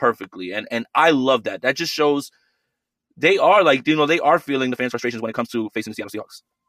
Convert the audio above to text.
perfectly. And and I love that. That just shows they are like, you know, they are feeling the fans' frustrations when it comes to facing the Seattle Seahawks.